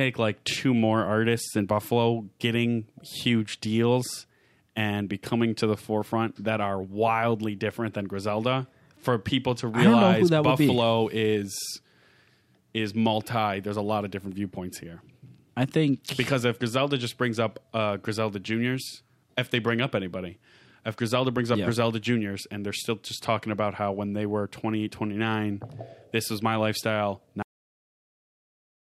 take like two more artists in Buffalo getting huge deals and becoming to the forefront that are wildly different than Griselda for people to realize Buffalo is is multi. There's a lot of different viewpoints here. I think because if Griselda just brings up uh, Griselda Juniors, if they bring up anybody, if Griselda brings up yeah. Griselda Juniors and they're still just talking about how when they were 28, 29, this was my lifestyle, now